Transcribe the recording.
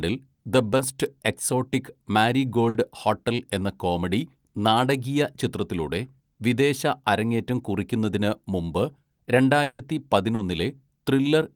the Best Exotic Marigold Hotel എന്ന comedy, നാടകീയ ചിത്രത്തിലൂടെ വിദേശ അരങ്ങേറ്റം കുറിക്കുന്നതിന് മുമ്പ് രണ്ടായിരത്തി പതിനൊന്നിലെ ത്രില്ലർ,